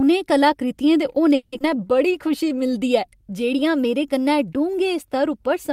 उ'नें कलाकृतियें दे होने कन्नै बड़ी खुशी मिलदी ऐ जेह्ड़ियां मेरे कन्नै डूंह्गे स्तर उप्पर